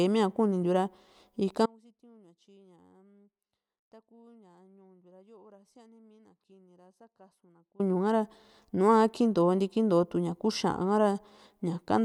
keemía kunintiu ra ika kuñu ka´ra nua kinto nti kinto tu xa´an kara ñaka